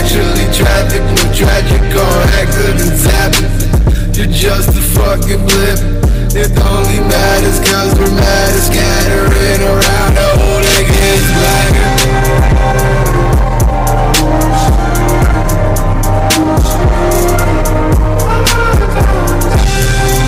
tragic you're just a fucking blip it only matters cause we're mad at scattering around a whole that gets blacker.